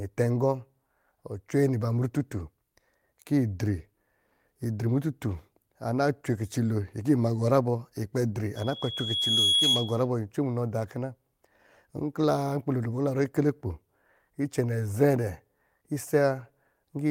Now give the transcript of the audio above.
nitɛngɔ̄, ɔ cwe niba murututu kɔ̄ yi dri, yi dri murututu ana cwe kici lo yi kɔ̄ yin maa gɔ za bɔ, ana kpɛ cwe kici loo yi kɔ̄ yin maa gɔ zabɔ, yi cwe munɔ dá kɛ na, nkɔ̄ la nkpi lo dɔ̄ bɔ kɔ̄ ikilikpo icɛnɛ zɛ́ dɛ́ isɛ wa, nkɔ̄